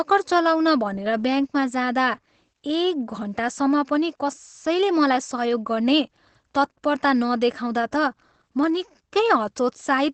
locker चलाउन भनेर ब्याङ्कमा जाँदा एक घन्टासम्म पनि कसैले मलाई सहयोग गर्ने तत्परता नदेखाउँदा त म निकै हतोत्साहित